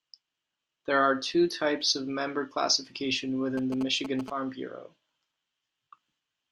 There are two types of member classification within the Michigan Farm Bureau.